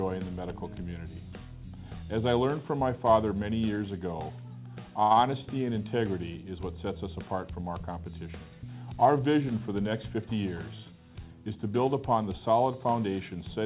in the medical community. As I learned from my father many years ago, honesty and integrity is what sets us apart from our competition. Our vision for the next 50 years is to build upon the solid foundation set